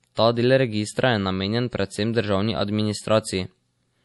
Ta del registra je namenjen predvsem državni administraciji.